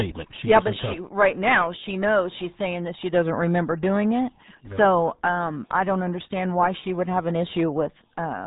statement. She yeah, but she right now she knows she's saying that she doesn't remember doing it. Yeah. So um, I don't understand why she would have an issue with uh,